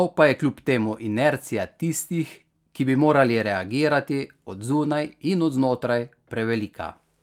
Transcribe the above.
pa je kljub temu inercija tistih, ki bi morali reagirati, od zunaj in od znotraj, prevelika.